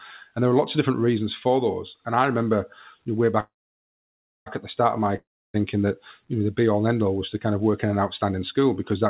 And there are lots of different reasons for those. And I remember you know, way back at the start of my thinking that, you know, the be all and end all was to kind of work in an outstanding school because that